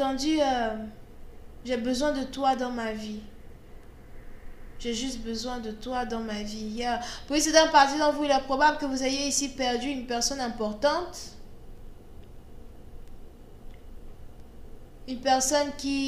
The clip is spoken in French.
entendu... Euh, j'ai besoin de toi dans ma vie. J'ai juste besoin de toi dans ma vie. essayer Président parti dans vous, il est probable que vous ayez ici perdu une personne importante. Une personne qui